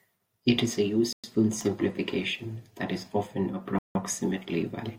It is a useful simplification that is often approximately valid.